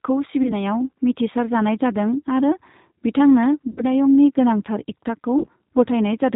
सिबिनायाव मिथिसार जानाय जादों, आरो बिथांनो बदायुंनि गोनांथार इक्ताखौ गथायनाय जादोंमोन।